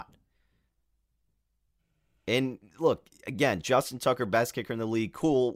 And look, again, Justin Tucker, best kicker in the league. Cool.